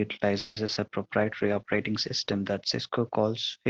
utilizes a proprietary operating system that Cisco calls